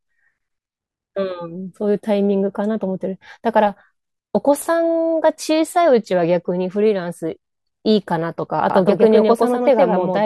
うん、そういうタイミングかなと思ってる。だから、お子さんが小さいうちは逆にフリーランスいいかなとか、あと逆にお子さんの手がもうだ